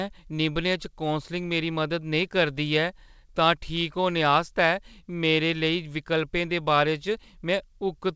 निभने च कौंसलिंग मेरी मदद नेईं करदी ऐ तां ठीक होने आस्तै मेरे लेई विकल्पें दे बारे च में